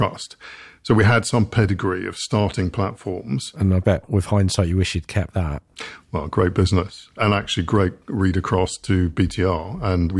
Trust. So we had some pedigree of starting platforms. And I bet with hindsight, you wish you'd kept that. Well, great business and actually great read across to BTR. And we